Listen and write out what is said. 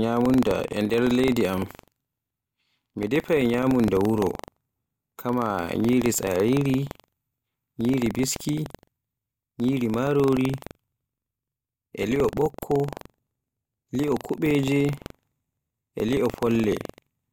nyamunda e nder leydi am, mi dafai nyamunda wuro kaama nyiri tsariri, nyiri biski, nyiri marori, e li'o ɓokko, li'o kuɓeeje, e li'o folle